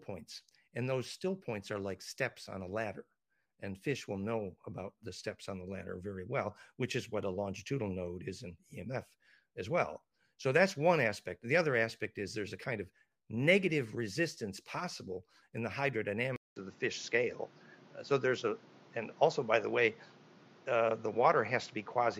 points, and those still points are like steps on a ladder and fish will know about the steps on the ladder very well, which is what a longitudinal node is in EMF as well. So that's one aspect. The other aspect is there's a kind of negative resistance possible in the hydrodynamics of the fish scale. Uh, so there's a, and also, by the way, uh, the water has to be quasi